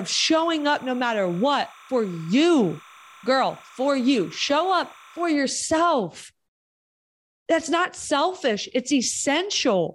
of showing up no matter what for you, girl, for you. Show up for yourself. That's not selfish, it's essential.